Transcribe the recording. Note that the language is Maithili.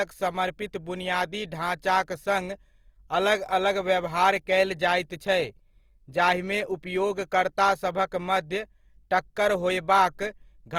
समर्पित बुनियादी ढाँचाक सङ्ग अलग अलग व्यवहार कयल जाइत छै जाहिमे उपयोगकर्तासभक मध्य टक्कर होयबाक